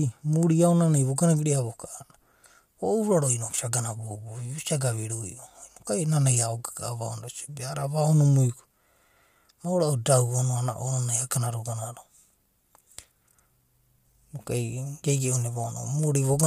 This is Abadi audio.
muri aonanai vogana gerea voka a’anana vo ouraro noku isa gana boubou isa gana viruio. noku ai na aogaga ava ono da asia be a’anana ava ono mai maora ua’a da uono ounanai agana do ganado. noku geigei una eva ono u. muri. vogana